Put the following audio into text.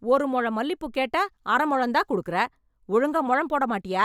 ஒரு முழம் மல்லி பூ கேட்டா அரை முழம் தான் குடுக்குற, ஒழுங்கா முழம் போட மாட்டிய?